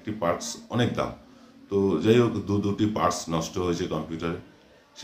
একটি পার্টস অনেক দাম তো যাই হোক দু দুটি পার্টস নষ্ট হয়েছে কম্পিউটারে